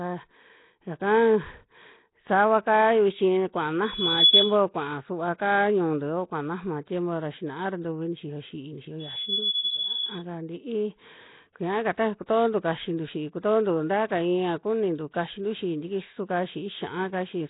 kaa, ñaka saava kaa ivichi kua najma tiempo, kuaa suva kaa ñu'untu yoo kua najma tiempo ra xinaa ra ntuvi nixiyo xinaa ra ntuvi nixiyo xi'í, nixiyo yiaxintu vichi koñaaka ntii, kuñaaka ta xia kutontu kaxintu xi'í, kutontu ta ka iña, kunintu kaxintu xi'í tikisu'ka, xi'í xi'aaka xi'í